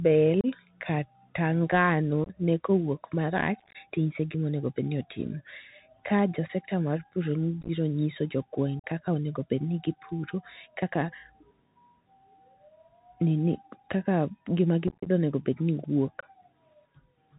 bel, kata ngano, ne kowuok marach, ting'ise gima onego bedni otimo. Ka sector mar pur ema obiro nyiso jogweng' kaka onego bedni gipuro, kaka nini kaka giimagipidho onego bedni wuok